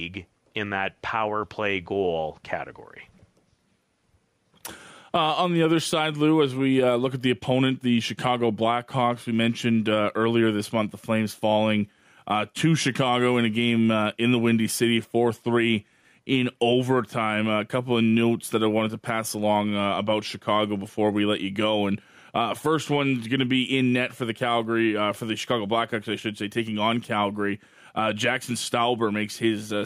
in that power play goal category. Uh, on the other side, Lou, as we uh, look at the opponent, the Chicago Blackhawks, we mentioned uh, earlier this month the Flames falling uh, to Chicago in a game uh, in the Windy City, 4 3 in overtime. A couple of notes that I wanted to pass along uh, about Chicago before we let you go. And uh, first one's going to be in net for the Calgary, uh, for the Chicago Blackhawks, I should say, taking on Calgary. Uh, Jaxson Stauber makes his uh,